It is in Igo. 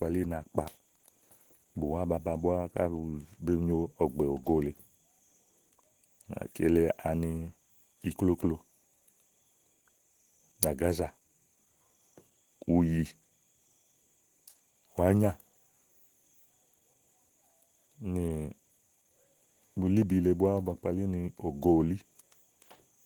kpali ni akpa bùwá baba búá ká bo nyo ɔ̀gbè ògo lèe. Kile ani iklóklo, àgázà, ùyì, wàányà, nì bulíbile búá ba kpalí ni ógoòlí